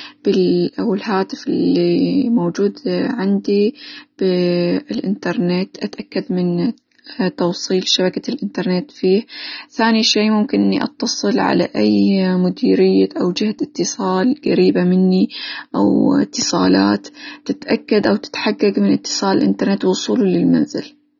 -ب-، أو الهاتف اللي موجود عندي -ب- بالإنترنت، أتأكد من توصيل شبكة الإنترنت فيه، ثاني شي ممكن إني أتصل على أي مديرية، أو جهة إتصال قريبة مني، أو إتصالات تتأكد، أو تتحقق من إتصال الإنترنت، ووصوله للمنزل.